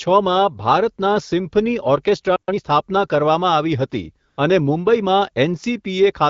છમાં, ભારતના સિમ્ફની ઓર્કેસ્ટ્રાની સ્થાપના કરવામાં આવી હતી, અને મુંબઈમાં એનસીપીએ